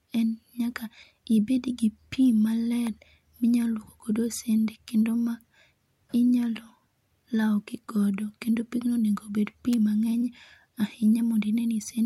en nyaka ibed gi pi maler minya lwokogo sende. Kendo ma inyalo lawogi godo, kendo pigno onegobed pi mang'eny ahinya mondi ne ni sende